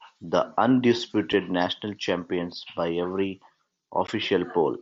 the "undisputed national champions by every official poll".